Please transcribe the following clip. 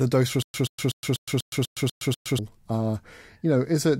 the dose Uh, you know, is it